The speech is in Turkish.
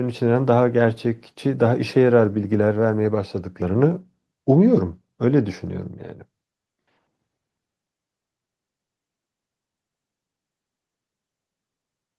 içinden daha gerçekçi, daha işe yarar bilgiler vermeye başladıklarını umuyorum. Öyle düşünüyorum yani.